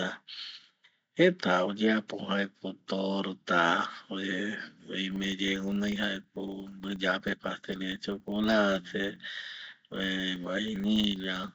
jeta oyeapo jaeko torta oime ye guɨnoi mbɨyape jaeko pasteles de chocolate, imilla